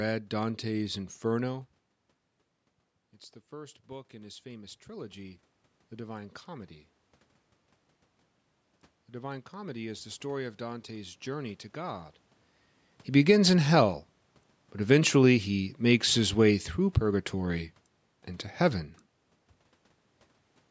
read Dante's Inferno? It's the first book in his famous trilogy, The Divine Comedy. The Divine Comedy is the story of Dante's journey to God. He begins in hell, but eventually he makes his way through purgatory and to heaven.